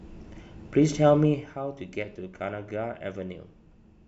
please tell me how to get to Kenanga Avenue